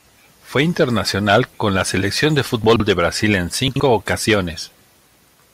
Fue internacional con la Selección de fútbol de Brasil en cinco ocasiones.